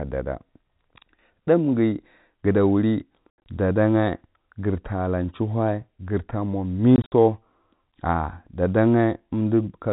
dada thumghi gata wuri dadanh gir tala chaulu gir tamo miso ar ɗaɗaah umdu laka ka